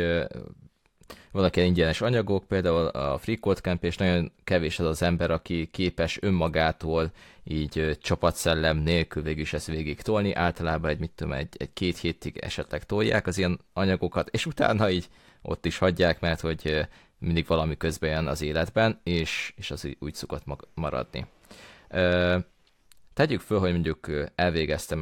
vannak ilyen ingyenes anyagok, például a Free Code Camp, és nagyon kevés az az ember, aki képes önmagától így csapatszellem nélkül végül is ezt végig tolni, általában egy, mit tudom, egy, egy két hétig esetleg tolják az ilyen anyagokat, és utána így ott is hagyják, mert hogy mindig valami közben jön az életben, és, és az úgy szokott maradni. Tegyük föl, hogy mondjuk elvégeztem